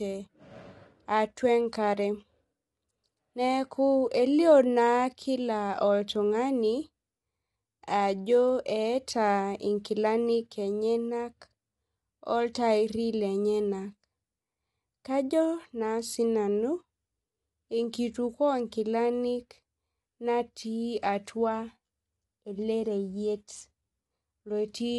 atua enkare neaku elio na kila oltungani ajo eeta nkilani enyenak oltairi lenyenak neaku kajo na sinanu enkituko onkilani natii atua elereyiet otii